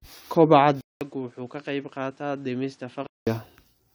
Kobaca dalaggu wuxuu ka qayb qaataa dhimista faqriga.